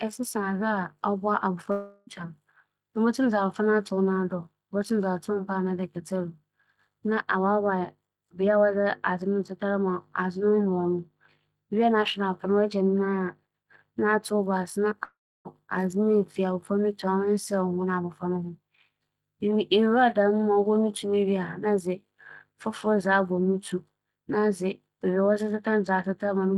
adze a ͻbͻ abofra a oedwanse anaa oegya ne nan egu mu a, adze a ͻwͻ dɛ eyɛ nye dɛ, ibobuebue ntum a ͻwͻ bankum na nyimfa nyinara. ͻno ekyir no, ibͻhwɛ dɛ ibeyi efi n'enyim dze akͻ n'ekyir. Ewia a, ebɛpɛ krataa bi na edze apepa no tun ͻno ekyir no ewia ebͻhohor na asan apepa hͻ nsu no, ewia a nna edze "powder" kakra afa hͻ na